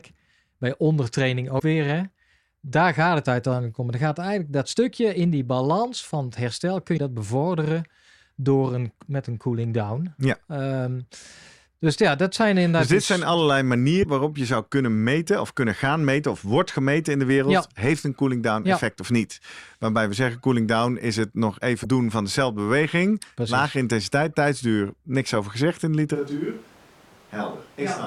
Bij ondertraining ook weer. Hè? Daar gaat het uiteindelijk om. Dan gaat eigenlijk dat stukje in die balans van het herstel kun dat bevorderen door een, met een cooling down. Ja. Ehm, dus ja, dat zijn inderdaad. Dus dit zijn allerlei manieren waarop je zou kunnen meten of kunnen gaan meten of wordt gemeten in de wereld. Heeft een cooling down effect of niet? Waarbij we zeggen cooling down is het nog even doordoen van dezelfde beweging. Lage intensiteit, tijdsduur, niks over gezegd in de literatuur. Helder, ik snap